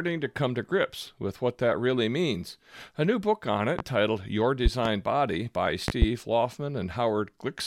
to come to grips with what that really means. A new book on it, titled Your Design Body by Steve Laufmann and Howard Glicksman,